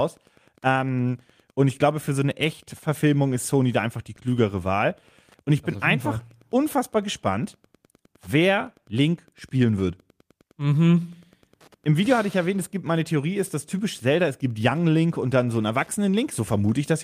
raus. Ähm, und ich glaube, für so eine Echtverfilmung ist Sony da einfach die klügere Wahl. Und ich bin also einfach Fall. unfassbar gespannt, wer Link spielen wird. Mhm. Im Video hatte ich erwähnt, es gibt meine Theorie ist, das typisch Zelda, es gibt Young Link und dann so einen erwachsenen Link, so vermute ich das